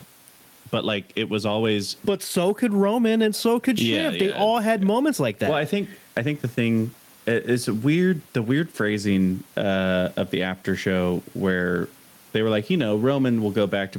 but like it was always. But so could Roman, and so could Shiv. Yeah, yeah, they all had yeah. moments like that. Well, I think I think the thing is weird. The weird phrasing uh, of the after show where they were like, you know, Roman will go back to